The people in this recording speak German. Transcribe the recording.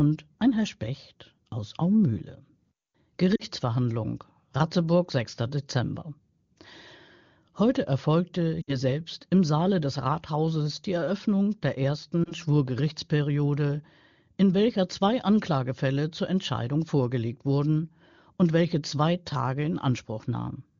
und ein Herr Specht aus Aumühle. Gerichtsverhandlung. Ratzeburg, 6. Dezember. Heute erfolgte hier selbst im Saale des Rathauses die Eröffnung der ersten Schwurgerichtsperiode, in welcher zwei Anklagefälle zur Entscheidung vorgelegt wurden und welche zwei Tage in Anspruch nahm.